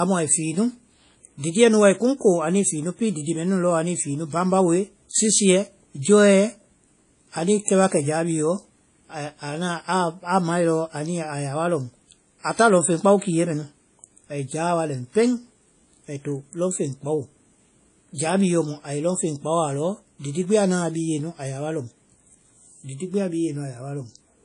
amu ai fii nu, didiɛ nu wáe kuŋkoo anui fii nu, pii didi mɛɛ nu nu lɔɔ anuĩ fii nu, bambawoe, sisiɛ, jɔɛ anuĩ kɛ wa kɛ jáa bhii yɔ, a amae lɔɔ a ya wa lɔ, a ta lɔŋ feŋ kpao kiiɛ mɛnu, ai jáa wa lɛɛ pɛŋ ai to lɔŋ feŋ kpao. Jáa bhii yɔ mu ai lɔŋ feŋ kpao, didi gbi a nae a biie nu a ya wa lɔŋ, didi gbi a biie nu a ya lɔŋ.